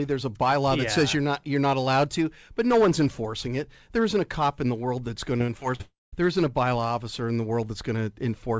there's a bylaw that yeah. says you're not you're not allowed to, but no one's enforcing it. There isn't a cop in the world that's going to enforce There isn't a bylaw officer in the world that's going to enforce